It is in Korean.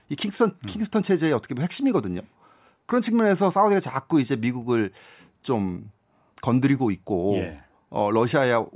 이 킹스턴 음. 킹스턴 체제의 어떻게 보면 핵심이거든요. 그런 측면에서 사우디가 자꾸 이제 미국을 좀 건드리고 있고 예. 어, 러시아야